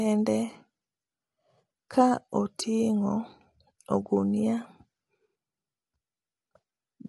kende ka oting’o ogunia